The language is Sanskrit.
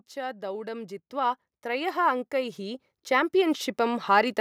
दौडं जित्वा त्रयः अंकैः चॅम्पियनशिपं हारितवान्